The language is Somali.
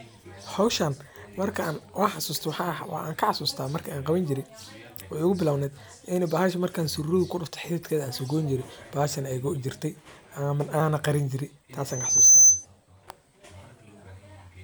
waxaa waye sida.